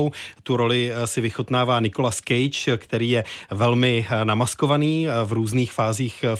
Tu roli si vychutnává Nicolas Cage, který je velmi eh, namaskovaný eh, v různých fázích eh,